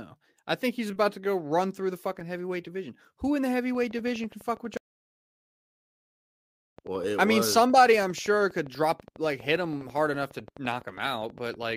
no. I think he's about to go run through the fucking heavyweight division. Who in the heavyweight division can fuck with Well, I was... mean, somebody I'm sure could drop like hit him hard enough to knock him out, but like